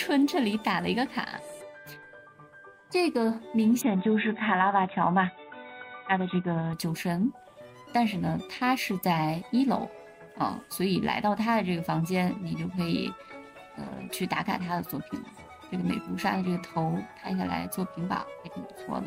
春这里打了一个卡。这个明显就是卡拉瓦乔嘛，他的这个酒神，但是呢，他是在一楼，啊，所以来到他的这个房间，你就可以，呃，去打卡他的作品了。这个美杜莎的这个头拍下来做屏保也挺不错的。